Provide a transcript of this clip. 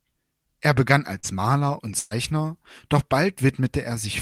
Er begann als Maler und Zeichner, doch bald widmete er sich